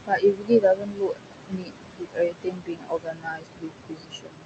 but IT really doesn't look neat with everything being organised with precision